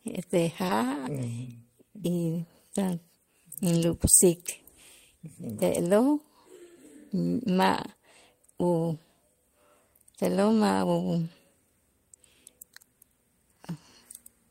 este ja' y tan luk'sik te'lo'- ma'- u- te'lo' ma'